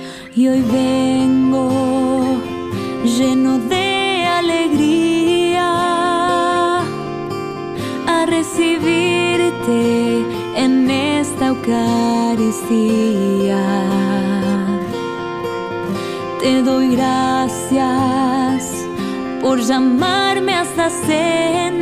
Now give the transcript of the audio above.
Y hoy vengo lleno de alegría a recibirte en esta Eucaristía. Te doy gracias por llamarme hasta